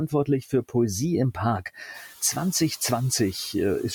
verantwortlich für Poesie im Park. 2020 äh, ist